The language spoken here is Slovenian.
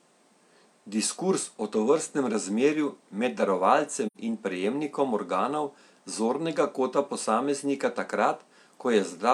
Diskurz o tovrstnem razmerju med darovalcem in prejemnikom organov z zornega kota posameznika takrat, ko je zdrav